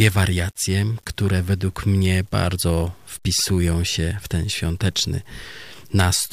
wariacje, które według mnie bardzo wpisują się w ten świąteczny nastrój.